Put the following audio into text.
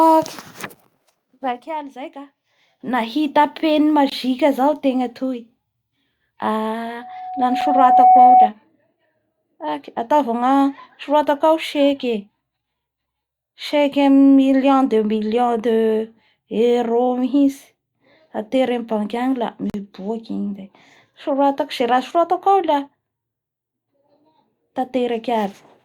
Nahita penina magika zao i poeta raiky toy ka nanaoratsy i tonokao mikasiky ny harea la nataony nipoapoakay ny harea tao a niazony aby ny rah nosoratany tao.